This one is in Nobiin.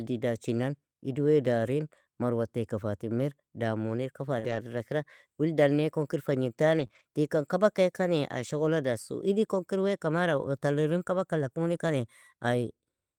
wildi dachinan, idwea darin, marwateaka fa timir, damunika fa adi allida kira, wild ane kon kir fagnin tani, tigkan kaba ka ikani ay shogola das, idikon kir weaka mara, talao irim kaba ka allakumuni ikani ay